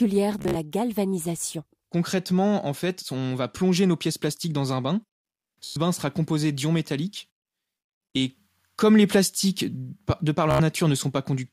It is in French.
particulière de la galvanisation. Concrètement, en fait, on va plonger nos pièces plastiques dans un bain. Ce bain sera composé d'ions métalliques. Et comme les plastiques, de par leur nature, ne sont pas conducteurs,